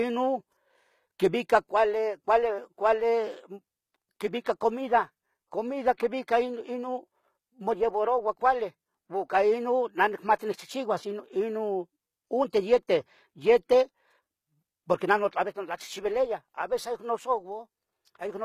inon quivica cuali, cuali, quivica cuali comida, comida quivica inon moyevaroya cuali uo cah inon neh nicmati nicchihchiuas Inon unteh yeteh, yeteh ohconon notlachehcheveliah aveces nosogouau,